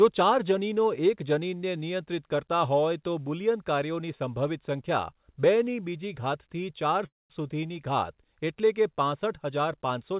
જો ચાર જનીનો એક જનીનને નિયંત્રિત કરતા હોય તો બુલિયન કાર્યોની સંભવિત સંખ્યા બેની બીજી ઘાતથી ચાર સુધીની ઘાત એટલે કે પાંસઠ હજાર પાંચસો